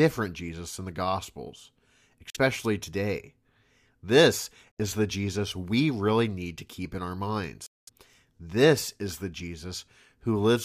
different Jesus in the Gospels, especially today. This is the Jesus we really need to keep in our minds. This is the Jesus who lives